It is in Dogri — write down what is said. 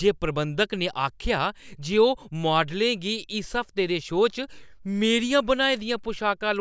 जे प्रबंधक ने आखेआ जे ओह् मॉडलें गी इस हफ्ते दे शो च मेरियां बनाई दियां पोशाकां